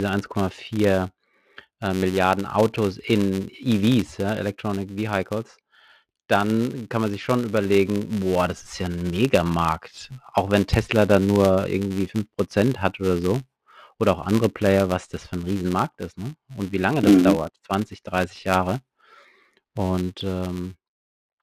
1,4 äh, Milliarden Autos in EVs, ja, Electronic Vehicles, dann kann man sich schon überlegen, boah, das ist ja ein Megamarkt. Auch wenn Tesla da nur irgendwie 5% Prozent hat oder so. Oder auch andere Player, was das für ein Riesenmarkt ist, ne? Und wie lange das mhm. dauert. 20, 30 Jahre. Und ähm,